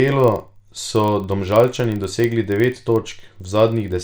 delu so Domžalčani dosegli devet točk, v zadnjih